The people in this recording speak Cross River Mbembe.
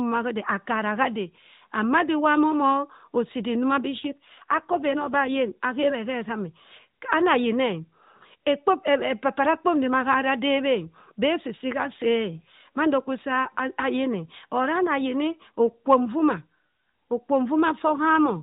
mboma hadeh akara hadeh. And midi monoh sii idik njoh maship, akka obeni bii mayinn aghebhe hezame, ana ayini e. ekpo, epapara kpo mbyo hareh adep eh. beh osisi hasii e. mando kwu sa ayinn e. But ana yini, okwo nvo maa, okwo nvoma ffoh hamoh